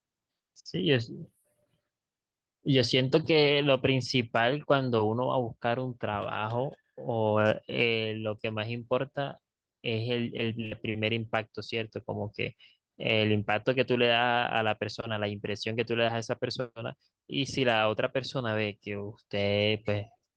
Sí, yo, yo siento que lo principal cuando uno va a buscar un trabajo o eh, lo que más importa es el, el- el primer impacto, ¿cierto? Como que el impacto que tú le das a la persona, la impresión que tú le das a esa persona y si la otra persona ve que usted pues